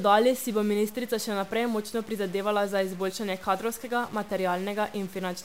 dodali, si bo ministrica še naprej močno prizadevala za izboljšanje kadrovskega, materialnega in finančnega